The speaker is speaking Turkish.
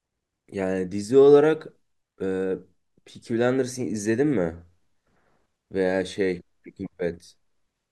Yani dizi olarak e, Peaky Blinders'ı izledin mi? Veya şey Breaking Bad.